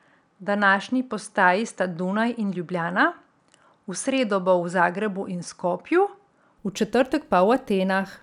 Današnji postaji sta Dunaj in Ljubljana, v sredo bo v Zagrebu in Skopju, v četrtek pa v Atenah.